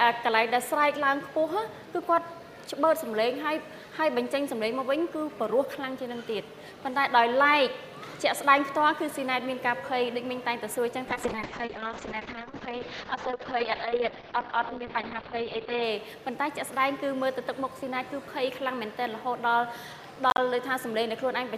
អាកន្លែងដែលស្រែកឡើងខ្ពស់គឺគាត់ច្បឺតសម្លេង ហើយហើយបញ្ចេញសម្លេងមកវិញគឺបរោះខ្លាំងជាងនឹងទៀតប៉ុន្តែដោយឡែកជាក់ស្ដែងផ្ទាល់គឺស៊ីណែតមានការភ័យដូចមិញតែងតែសួរចឹងថាស៊ីណែតភ័យអត់ស៊ីណែតថាងភ័យអត់សូវភ័យអត់អីអត់អត់មានបញ្ហាភ័យអីទេប៉ុន្តែជាក់ស្ដែងគឺមើលទៅទឹកមុខស៊ីណែតគឺភ័យខ្លាំងមែនទែនរហូតដល់ដល់លើថាសម្លេងដែលខ្លួនឯងប